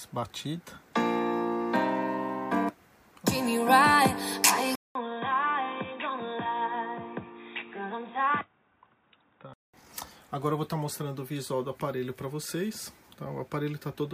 batida. me right, I ain't gonna lie. Agora eu vou estar tá mostrando o visual do aparelho para vocês. Tá? O aparelho está todo